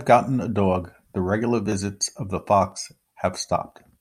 gotten a dog, the regular visits of the fox have stopped.